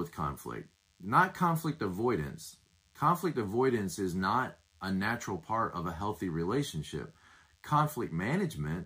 with conflict, not conflict avoidance, conflict avoidance is not a natural part of a healthy relationship. Conflict management